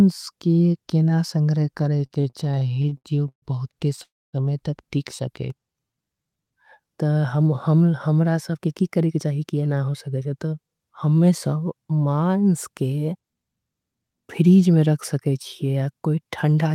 के की करे के चाही कि ये खराब नई होखे। चाहीहमेशा मांस के फ्रिज में रखे जिया छे या कोई। ठंडा